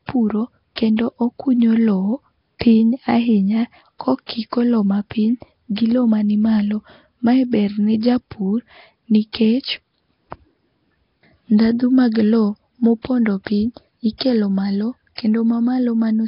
opuro kendo okunyo loo piny ahinya ka okiko loo ma piny gi la ma ni malo ma ber ne japur nikech dhandhu mar loo ma ni piny ikelo malo kendo loo ma malo ma ne